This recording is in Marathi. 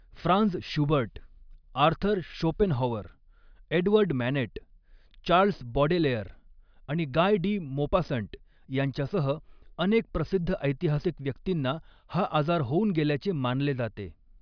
Franz Schubert, Arthur Schopenhauer, Edward Manet, Charles Baudelaire आणि गाय डी मोपासंट यांच्यासह अनेक प्रसिद्ध ऐतिहासिक व्यक्तींना हा आजार होऊन गेल्याचे मानले जाते.